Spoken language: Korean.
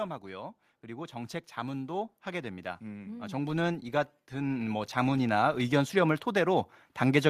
수렴하고요. 그리고 정책 자문도 하게 됩니다. 음. 어, 정부는 이 같은 뭐 자문이나 의견 수렴을 토대로 단계적